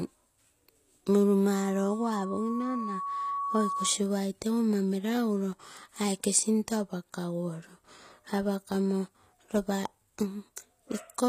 ana oi ikoo siwai tegu ama meraguroo aike sinto apakaguoro apakamo ropa ikoo